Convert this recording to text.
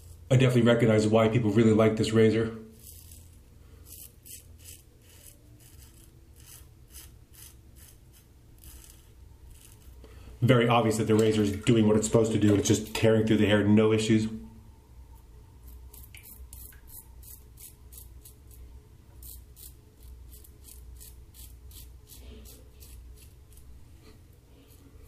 I definitely recognize why people really like this razor. Very obvious that the razor is doing what it's supposed to do. It's just tearing through the hair, no issues.